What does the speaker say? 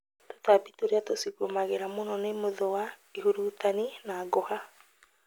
Tũtambi tũrĩa tucigũmagĩra mũno nĩ mũthũa, ihurutani na ngũha